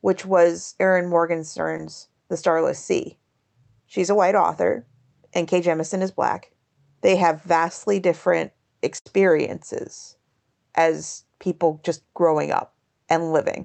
which was Erin Morgenstern's The Starless Sea. She's a white author, and Kay Jemisin is black. They have vastly different experiences as people just growing up and living.